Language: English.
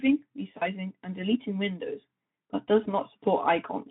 moving, resizing, and deleting windows, but does not support icons.